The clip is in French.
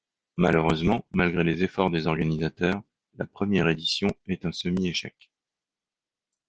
Malheureusement, malgré les efforts des organisateurs, la première édition est un semi-échec.